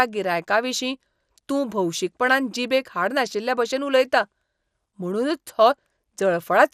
गिरायकाविशीं तूं भौशीकपणान जीबेक हाड नाशिल्लेभशेन उलयता. म्हणूनच हो जळफळाट